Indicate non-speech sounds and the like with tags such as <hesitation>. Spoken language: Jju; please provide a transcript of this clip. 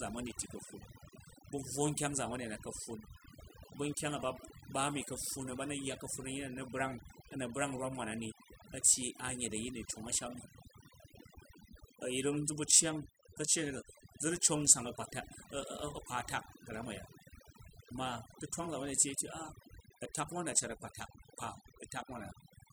zamani ti ka̱pffun bu̱ bvwo nkyang zamani na ka̱offun, bu̱ nkyang a ba ba ni ka̱pffun ba na yya ka̱pffun nnyi nu na̱ brang ana brang u rwam wan na ni, a̱tyyi an yet a̱yin nu a̱ cong a̱nsahm ni, a̱yring za buu cyang ka̱ccet, zu ru cong nsang a̱kpa̱tak <hesitation> a̱vpa tak, kara̱m a̱ya, ma du̱twang zamani tyei, <hesitation> a̱tak wan na a cat a̱kpatak kpa utak wan na